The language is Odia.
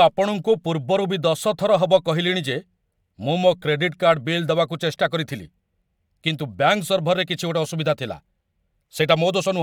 ଆପଣଙ୍କୁ ପୂର୍ବରୁ ବି ଦଶ ଥର ହବ କହିଲିଣି ଯେ ମୁଁ ମୋ' କ୍ରେଡିଟ୍‌ କାର୍ଡ଼୍ ବିଲ୍ ଦବାକୁ ଚେଷ୍ଟା କରିଥିଲି କିନ୍ତୁ ବ୍ୟାଙ୍କ୍‌ ସର୍ଭରରେ କିଛି ଗୋଟେ ଅସୁବିଧା ଥିଲା । ସେଇଟା ମୋ' ଦୋଷ